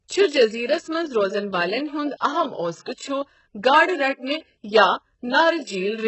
چھُ جزیرس منز روزن والین ہُند اہم اوذقہٕ چھُ گاڈٕ رٹنہِ یا نارجیل